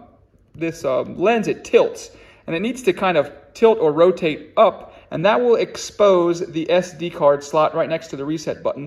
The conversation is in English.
this um, lens, it tilts, and it needs to kind of tilt or rotate up and that will expose the SD card slot right next to the reset button.